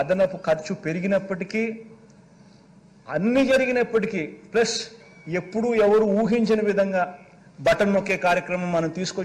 అదనపు ఖర్చు పెరిగినప్పటికీ అన్నీ జరిగినప్పటికీ ప్లస్ ఎప్పుడూ ఎవరు ఊహించని విధంగా బటన్ నొక్కే కార్యక్రమం మనం